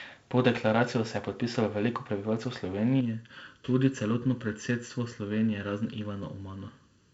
Pod deklaracijo se je podpisalo veliko prebivalcev Slovenije, tudi celotno predsedstvo Slovenije, razen Ivana Omana.